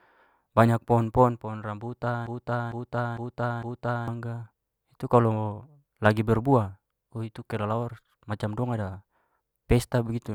banyak pohon-pohon, pohon rambutan, mangga, itu kalau lagi berbuah oh itu kelelawar macam dong ada pesta begitu.